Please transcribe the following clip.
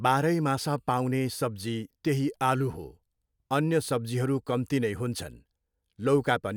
बाह्रै मास पाउने सब्जी त्यही आलु हो, अन्य सब्जीहरू कम्ती नै हुन्छन्। लौका पनि